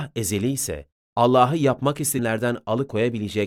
ezeli ise, Allah'ı yapmak istediği eylemlerden alıkoyabilecek